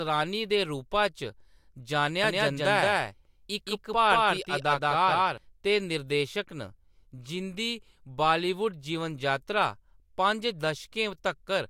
असरानी दे रूपा च जानेआ जंदा ऐ, इक भारती अदाकार ते निर्देशक न, जिंʼदी बालीवुड जीवन-जातरा पंज दशकें तक्कर